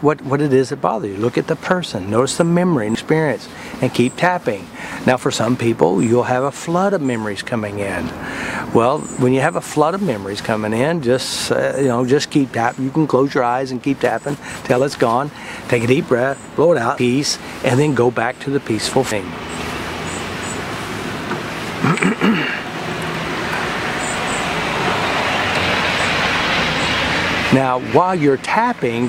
what what it is that bothers you look at the person notice the memory experience and keep tapping now for some people you'll have a flood of memories coming in well when you have a flood of memories coming in just uh, you know just keep tapping you can close your eyes and keep tapping till it's gone take a deep breath blow it out peace and then go back to the peaceful feeling Now, while you're tapping,